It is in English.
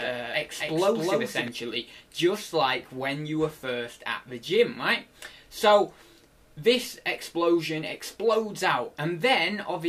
uh, explosive, essentially, just like when you were first at the gym, right? So, this explosion explodes out, and then,